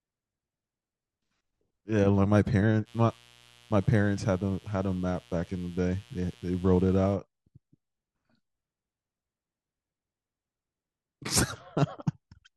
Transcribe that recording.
yeah. Like my parent, my my parents had them had a map back in the day. They they wrote it out.